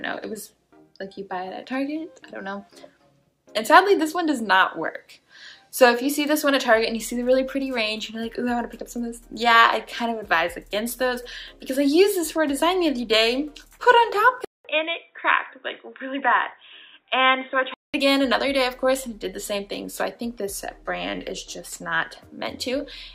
know. It was like you buy it at Target. I don't know. And sadly, this one does not work. So if you see this one at Target and you see the really pretty range and you're like, ooh, I want to pick up some of this, yeah, I kind of advise against those because I used this for a design the other day, put on top coat, and it cracked like really bad. And so I tried it again another day, of course, and did the same thing. So I think this brand is just not meant to.